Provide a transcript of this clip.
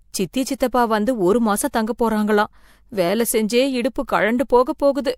சித்தி சித்தப்பா வந்து ஒரு மாசம் தங்க போறாங்களாம், வேலை செஞ்சே இடுப்பு கழண்டு போக போகுது.